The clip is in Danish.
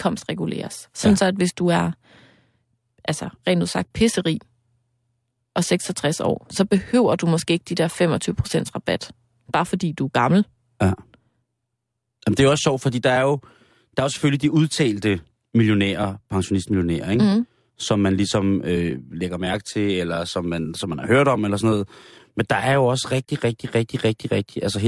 indkomstreguleres. Sådan ja. så, at hvis du er, altså rent sagt, pisseri og 66 år, så behøver du måske ikke de der 25 rabat, bare fordi du er gammel. Ja. Jamen, det er jo også sjovt, fordi der er jo, der er jo selvfølgelig de udtalte millionærer, pensionistmillionærer, ikke? Mm. som man ligesom øh, lægger mærke til, eller som man, som man har hørt om, eller sådan noget. Men der er jo også rigtig, rigtig, rigtig, rigtig, rigtig, altså,